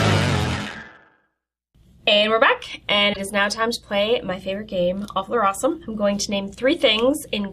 And we're back, and is now time to play my favorite game, Awful or Awesome. I'm going to name three things in